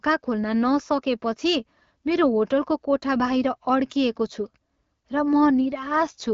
खोल्न नसकेपछि मेरो होटलको कोठा बाहिर अड्किएको छु र म निराश छु।